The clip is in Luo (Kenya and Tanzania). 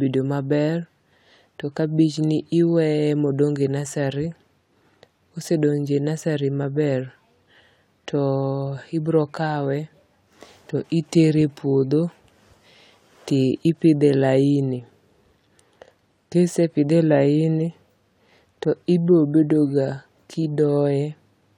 maber to kabich ni iweye modong e nursery. Kosedonge nursery maber to ibiro kawe to itere e puodho tipidhe e laini. Kisepidhe e laini to ibiro bedo ga kidoye